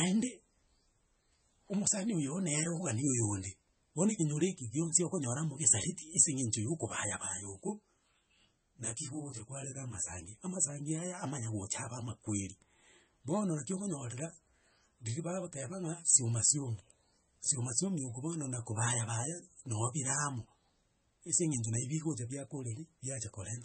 naende omosani oyo ogo nere ogani oyonde. Bono ekenyoro eke gionsi okonyora mogesareti ase eng'encho ya okobayabaya okwo, naki gogocha kwareta amasangi. Amasangi aya amanya gocha aba amakweri, bono naki okonyorera, riria bagoteba ng'a sioma siomi, sioma siomi oko bono na kobayabaya, nobire amo ase eng'encho nabi bigocha biakoreri, biacha korenta